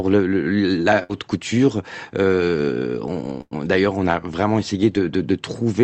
pour le, la haute couture. Euh, d'ailleurs, on a vraiment essayé de, trouver